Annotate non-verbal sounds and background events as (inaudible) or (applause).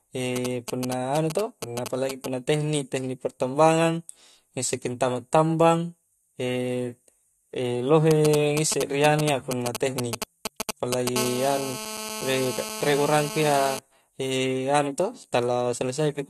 (hesitation) punna anu toh punna apalagi punna teknik teknik pertambangan, ngisekki tamak tambang, (hesitation) lohe ngisse ri anu iya punna teknik, apalagi anu riek-riek urangku iya anu toh tala selesai pi